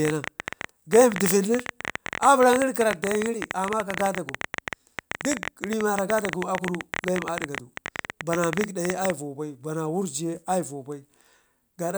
kenan, geyəm dəvid nen a vəran gəri kərat dayin gəri amaka gwadagun dik rimmara kwadagun akunu gayəm adiga du bana bekƙa ye aivo bai bana wurji ye aivo bai gaada